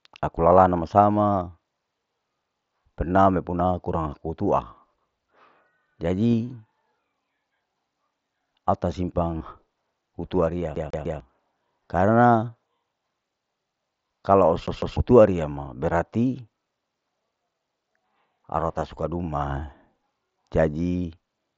aku alanu sama sama, perna mepuna kurang aku tua, jadi au tasimpang hutuaria karna kalau au hutuaria ma karena kalu simpang tuari ama berarti awa ta suka duma jadi.